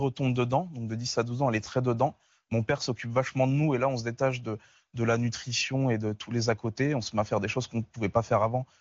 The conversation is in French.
retombe dedans, donc de 10 à 12 ans, elle est très dedans. Mon père s'occupe vachement de nous et là, on se détache de, de la nutrition et de tous les à côté. On se met à faire des choses qu'on ne pouvait pas faire avant